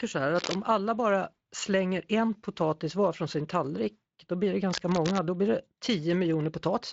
så här att om alla bara slänger en potatis var från sin tallrik, då blir det ganska många, då blir det 10 miljoner potatisar